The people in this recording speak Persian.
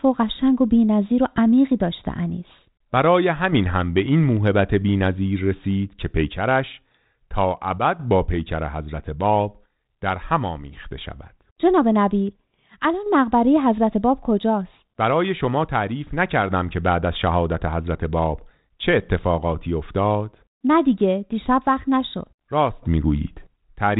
و قشنگ و بینظیر و عمیقی داشته انیس. برای همین هم به این موهبت بینظیر رسید که پیکرش تا ابد با پیکر حضرت باب در هم آمیخته شود. جناب نبیل الان مقبره حضرت باب کجاست؟ برای شما تعریف نکردم که بعد از شهادت حضرت باب چه اتفاقاتی افتاد؟ نه دیگه دیشب وقت نشد راست میگویید